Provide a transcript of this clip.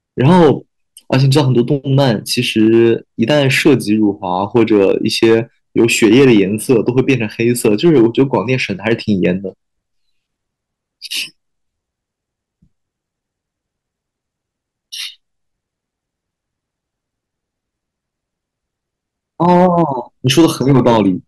然后而且你知道很多动漫其实一旦涉及辱华或者一些有血液的颜色，都会变成黑色，就是我觉得广电审的还是挺严的。哦，你说的很有道理。